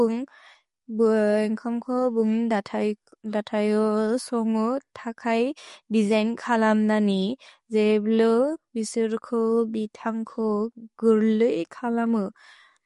बुन्ग् दतयो सोन्गो तकै दिजेन् कलम् ननि, जे ब्लो बिसुर् को, बितन्ग् को गुर्ले कलम।